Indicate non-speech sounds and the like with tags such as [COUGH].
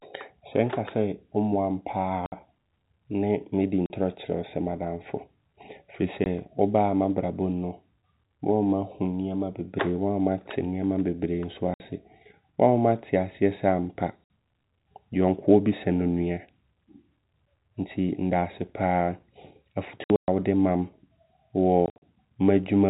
Sɛ nka sɛ wommoaam paa. Ne meedi ntorɔ kyerɛ wo sɛ m'adamfo. Firi sɛ wobaa m'abrabɔ mu no wama mahu nneɛma bebree. [NOISE] Ma mate nneɛma bebree so ase. Wama mate aseɛ sɛ ampayɔnkoɔ bi sene onua. Nti ndaase paa. Afotuo a wode mam wɔɔ m'adwuma